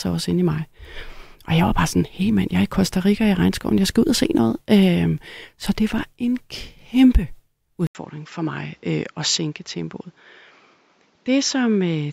sig også inde i mig? Og jeg var bare sådan, hey mand, jeg er i Costa Rica, jeg er i regnskoven, jeg skal ud og se noget. så det var en kæmpe udfordring for mig at sænke tempoet det som, øh,